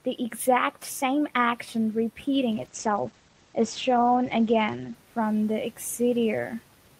the exact same action repeating itself is shown again from the exterior.